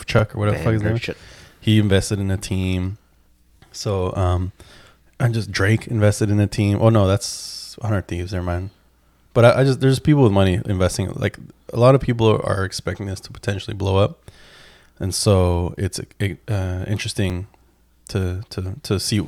or whatever fuck his name. He invested in a team. So um, and just Drake invested in a team. Oh no, that's 100 Thieves. Never mind. But I, I just there's people with money investing. Like a lot of people are expecting this to potentially blow up, and so it's uh, interesting to to to see